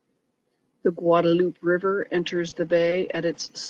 The Guadalupe River enters the bay at it